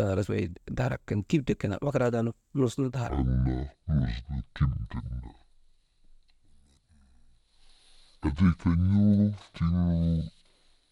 ka ti wey daarak kan, kipdek kan, am akaraataanu, nus nu daarak naa, nus nu kipdek naa. Aa tika tiŋ n̰uu nu tiŋ